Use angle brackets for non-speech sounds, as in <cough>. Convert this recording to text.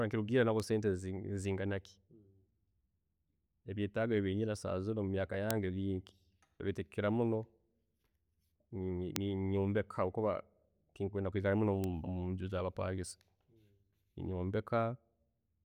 nikirugirra nabwe sente <hesitation> nizinganaki. Ebyetaago ebinyina saaha zinu mumyaaka yange bingi. Beitu ekili kukira muno <hesitation> ninyombeka habwokuba tinkwenda kwikala muno munju zaabapangisa. Ninyombeka,